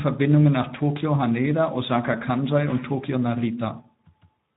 Verbindungen nach Tokio-Haneda, Osaka-Kansai und Tokio-Narita.